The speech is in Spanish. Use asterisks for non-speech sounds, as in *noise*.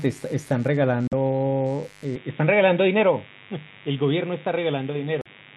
te est- están regalando, eh, están regalando dinero, *laughs* el gobierno está regalando dinero.